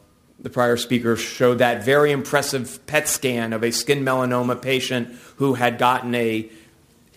the prior speaker showed that very impressive PET scan of a skin melanoma patient who had gotten a